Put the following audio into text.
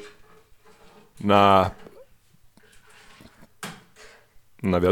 na na